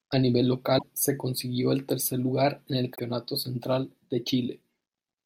A nivel local se consiguió el tercer lugar en el Campeonato Central de Chile.